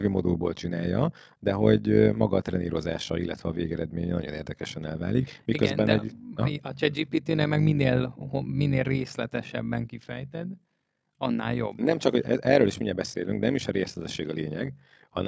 modulból csinálja, de hogy maga a trenírozása, illetve a végeredmény nagyon érdekesen elválik. Miközben Igen, egy, a, a ChatGPT-nél meg minél, minél részletesebben kifejted, annál jobb. Nem csak, hogy e- erről is mindjárt beszélünk, de nem is a részletesség a lényeg, hanem,